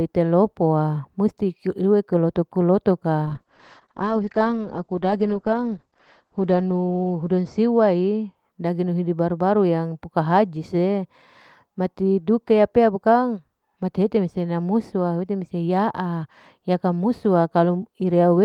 etelopo wa, musti irui koloto-koloto ka, au kang aku daging nu kang hudanu, hudan siwa'e, dagingnu yang baru-baru yang puka haji se, mati duke pea bukang mati hete mese musia muswa, mate hete mese ya'a, yaka musu wa kalu irea